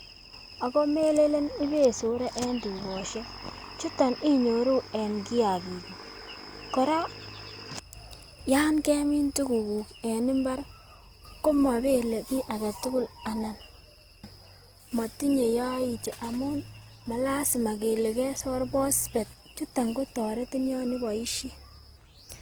ako melelen ibesore en tukoshek chuton inyoruu en kiyakiki kuk. Koraa yon kemin tukuguk en imbar komobele kii agetukul anan motinye yoityo amun malasima kele kesor phosphet chuton kotoretin yon iboishei.